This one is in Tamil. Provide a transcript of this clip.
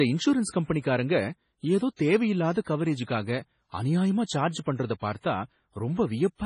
இன்சூரன்ஸ் கம்பெனிக்காரங்க ஏதோ தேவையில்லாத கவரேஜ்க்காக அநியாயமா சார்ஜ் பண்றத பார்த்தா ரொம்ப வியப்பா